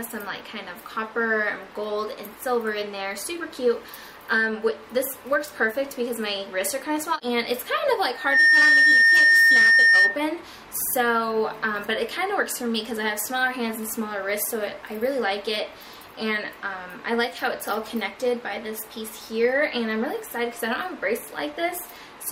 some like kind of copper and um, gold and silver in there. Super cute. Um, this works perfect because my wrists are kind of small and it's kind of like hard to put on because you can't just snap it open so um, but it kind of works for me because I have smaller hands and smaller wrists so it, I really like it and um, I like how it's all connected by this piece here and I'm really excited because I don't have a bracelet like this so